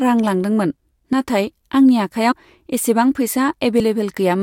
रां लादोंमोन, नाथाय आंनि आखाइआव इसेबां फैसा एभैलेबोल गैयामोन।